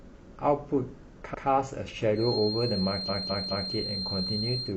output cast a shadow over the market and continued